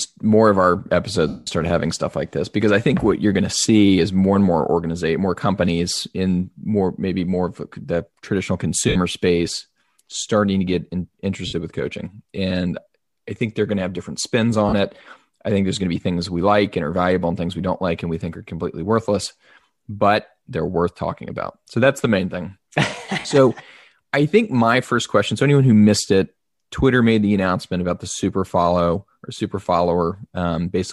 more of our episodes start having stuff like this because I think what you're going to see is more and more organizate more companies in more maybe more of the traditional consumer space starting to get in, interested with coaching, and I think they're going to have different spins on it. I think there's going to be things we like and are valuable, and things we don't like and we think are completely worthless, but they're worth talking about. So that's the main thing. so I think my first question. So anyone who missed it, Twitter made the announcement about the super follow or super follower. Um, basically,